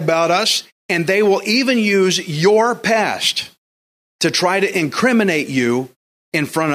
about us, and they will even use your past to try to incriminate you in front